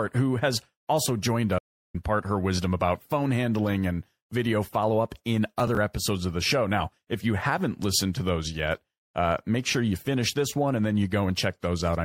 who has also joined us impart her wisdom about phone handling and video follow up in other episodes of the show. Now, if you haven't listened to those yet, uh, make sure you finish this one and then you go and check those out. I